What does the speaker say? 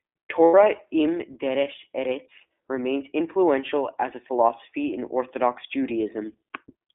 "Torah im Derech Eretz" remains influential as a philosophy in Orthodox Judaism.